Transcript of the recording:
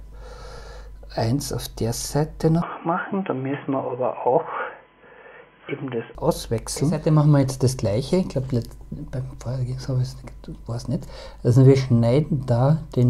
eins auf der Seite noch machen. Da müssen wir aber auch eben das auswechseln. Auf Seite machen wir jetzt das gleiche. Ich glaube, beim Vorhergehens habe ich es nicht, weiß nicht. Also wir schneiden da den